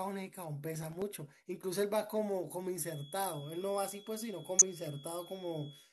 cajón, el cajón pesa mucho. Incluso él va como, como insertado. Él no va así, pues, sino como insertado, como,